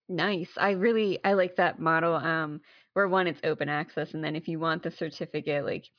Nice. I really I like that model. Um, where one, it's open access, and then if you want the certificate, like